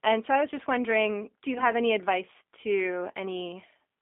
And so I was just wondering, do you have any advice to any